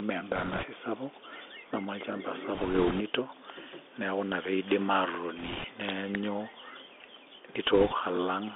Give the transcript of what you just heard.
meendaa ena sii sapuk neme olchamba sapuk eunito neeku ina piidim atotoni neenyu nitook alang